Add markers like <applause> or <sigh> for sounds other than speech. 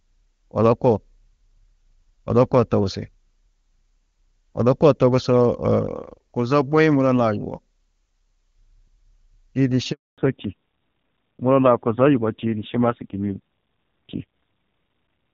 odo koo, odo koo togusi, odo koo togusoo, <hesitation> kuzo bui-ĩ muro lau yugó, čîidi šimasu čî, muro lau kuzo yugó čîidi šimasu či, muro lau kuzo yugó čîidi, šimasu kînniĩ čî,